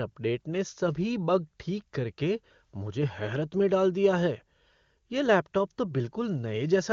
Update ने सभी bug ठीक करके मुझे हैरत में डाल दिया है। यह लैपटॉप तो बिल्कुल नए जैसा